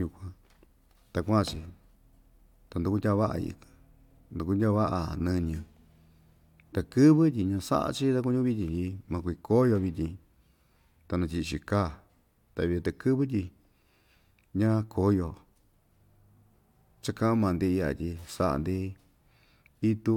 Yukuan ta kuaꞌan‑chi ta nduku ndyaa vaꞌa yɨkɨn nduku ndyaa vaꞌa nɨñɨ takɨ́vɨ́ tyi ñasaꞌa‑chi takuñu vityin tyi makui koyo vityin ta natyiꞌi‑chi kaa ta vio takɨ́vɨ́ tyi ña koyo cha kaꞌan maa‑ndi iꞌya tyi saꞌa‑ndi itu